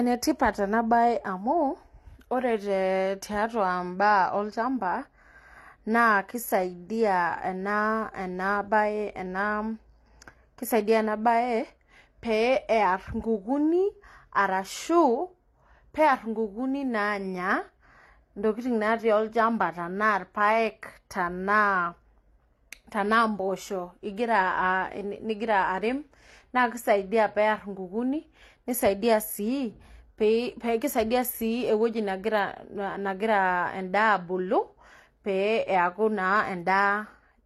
Enetipat enabaye amu, ore tiatua mbaa olchamba, naa kisaidia ena baye pee eyar nkukuni, pear nkukuni naanya ntokitin naatii olchamba tenaa irpaek tenaa mpoosho igira airem naa kisaidia peer nkukuni, kisaidia sii ewueji negira endaa abulu pee eeku naa endaa